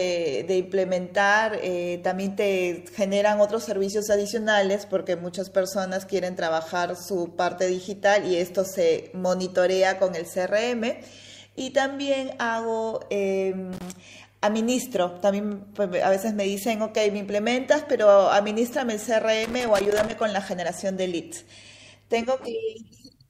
de, de implementar, eh, también te generan otros servicios adicionales porque muchas personas quieren trabajar su parte digital y esto se monitorea con el CRM. Y también hago, eh, administro, también pues, a veces me dicen, ok, me implementas, pero administrame el CRM o ayúdame con la generación de leads. Tengo que